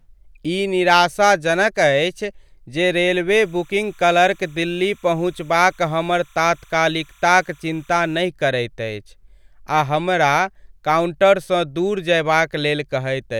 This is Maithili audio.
ई निराशाजनक अछि जे रेलवे बुकिङ्ग क्लर्क दिल्ली पहुँचबाक हमर तात्कालिकताक चिन्ता नहि करैत अछि आ हमरा काउन्टरसँ दूर जयबाक लेल कहैत